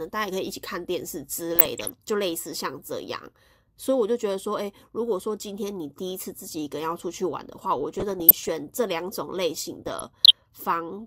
能大家也可以一起看电视之类的，就类似像这样。所以我就觉得说，诶，如果说今天你第一次自己一个人要出去玩的话，我觉得你选这两种类型的房